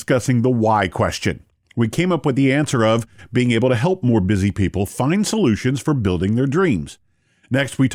discussing the why question. We came up with the answer of being able to help more busy people find solutions for building their dreams. Next, we